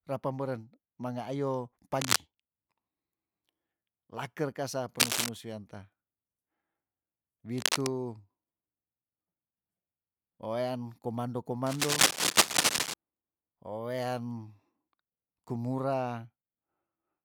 rapem beren menga ayo pagi laker kasa penusu nusu wian tah witu wewean komando komando owean kumura